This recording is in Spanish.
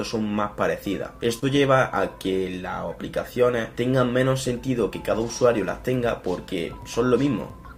son más parecidas. Esto lleva a que las aplicaciones tengan menos sentido que cada usuario las tenga porque son lo mismo